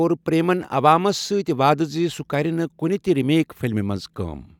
کوٚر پریمن عوامس سۭتۍ وعدٕ زِ سُہ کَرِ نہٕ کُنہِ تہِ ریمیک فلمہِ منٛز کٲم۔